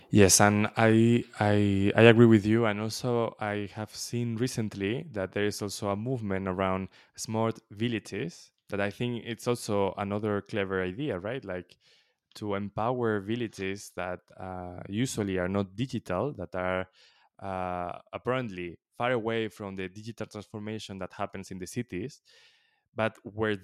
Yes, and I, I I agree with you, and also I have seen recently that there is also a movement around smart villages that I think it's also another clever idea, right? Like to empower villages that uh, usually are not digital, that are apparently far away from the digital transformation that happens in the cities, but where